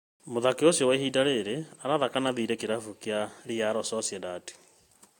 Mũthaki ũcio kwa ihinda rĩrĩ arathaka na thirĩ kĩrabu kĩa Real Sociedad